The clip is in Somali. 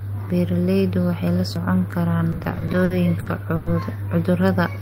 Beeraleydu waxay la socon karaan dhacdooyinka cudurrada